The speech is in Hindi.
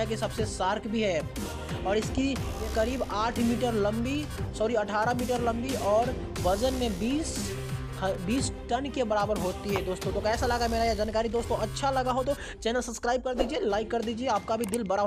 के सबसे सार्क भी है और इसकी करीब आठ मीटर लंबी सॉरी अठारह मीटर लंबी और वज़न में बीस बीस टन के बराबर होती है दोस्तों तो कैसा लगा मेरा यह जानकारी दोस्तों अच्छा लगा हो तो चैनल सब्सक्राइब कर दीजिए लाइक कर दीजिए आपका भी दिल बड़ा